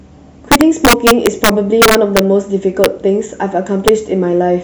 quitting smoking is probably one of the most difficult things I've accomplished in my life